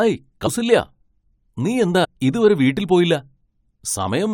Hi Kausalya, നീ എന്താ ഇതുവരെ വീട്ടിൽ പോയില്ല? സമയം